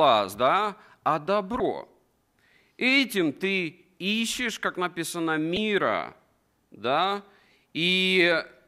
глаз, да? А добро. Этим ты ищешь, как написано, мира, да? И,